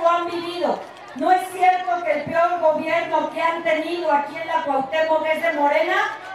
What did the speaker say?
lo han vivido. No es cierto que el peor gobierno que han tenido aquí en la Cuauhtémoc es de Morena,